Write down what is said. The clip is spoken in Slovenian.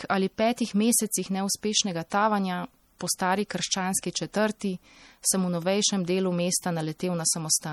ali petih mesecih neuspešnega tavanja po stari krščanski četrti sem v novejšem delu mesta naletel na samostan.